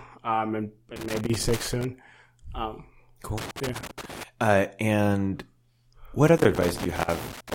um, and, and maybe six soon. Um, cool. Yeah. Uh, and what other advice do you have